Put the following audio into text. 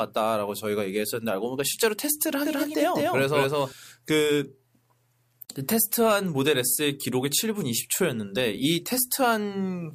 같다라고 저희가 얘기했었는데 알고 보니까 실제로 테스트를 하긴 했대요. 그래서 그 테스트한 모델 S 기록이 7분 20초였는데 이 테스트한